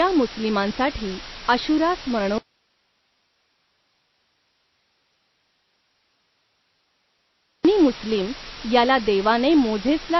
मुस्लिमांसाठी, आशुरा स्मरणोत्सव सुन्नी मुस्लिम याला देवाने मोझेसला